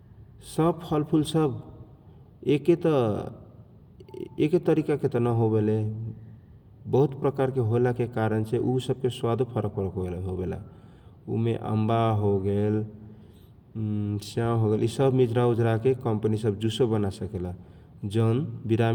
सब फलफूल सब एके त एके तरीका के नहोवेला बहुत प्रकारके होएला के कारण से ऊ सब के स्वादो फरक फरक होराला । ऊ के अम्बा होगेल स्याओ सब मिझरा ओझरा के कम्पनी सब जुसो बना साकेला जौन विरामी